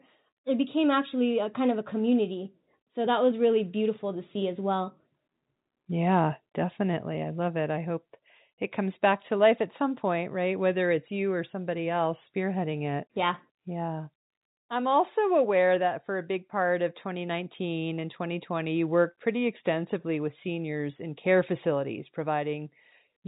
It became actually a kind of a community. So that was really beautiful to see as well. Yeah, definitely. I love it. I hope it comes back to life at some point, right? Whether it's you or somebody else spearheading it. Yeah. Yeah. I'm also aware that for a big part of 2019 and 2020, you worked pretty extensively with seniors in care facilities, providing